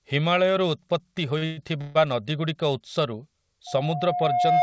ହିମାଳୟରୁ ଉତ୍ପତ୍ତି ହୋଇଥିବା ନଦୀଗୁଡ଼ିକ ଉତ୍ସରୁ ସମୁଦ୍ର ପର୍ଯ୍ୟନ୍ତ ଲମ୍ବାପଥ